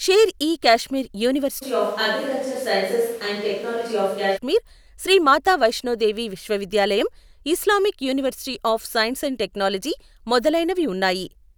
Share e Kashmir university of agricultural sciences and technology of Kashmir, Shri Mata Vaishno Devi విశ్వవిద్యాలయం, Islamic university of science and technology మొదలైనవి ఉన్నాయి.